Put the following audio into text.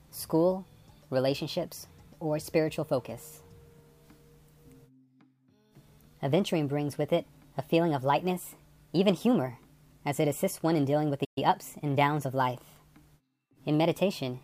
school, relationships, or spiritual focus. Aventurine brings with it a feeling of lightness, even humor, as it assists one in dealing with the ups and downs of life. In meditation,